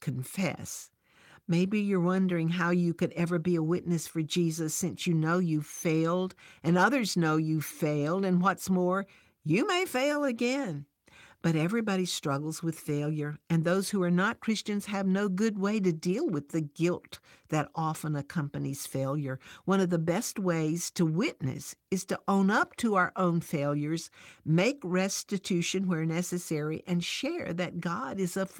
confess. Maybe you're wondering how you could ever be a witness for Jesus since you know you failed and others know you failed. And what's more, you may fail again. But everybody struggles with failure, and those who are not Christians have no good way to deal with the guilt that often accompanies failure. One of the best ways to witness is to own up to our own failures, make restitution where necessary, and share that God is a